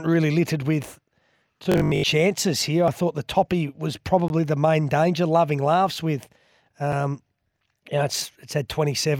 really littered with too many chances here. I thought the toppy was probably the main danger. Loving laughs with, um, you know, it's, it's had 27